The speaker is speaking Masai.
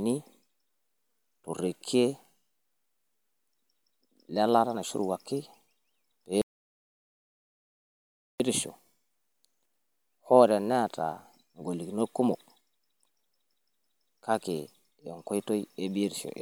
to rrekie le laata naishoruaki pee biotisho. Hoo te neata ng`olikinot kumok kake enkoitoi e biotisho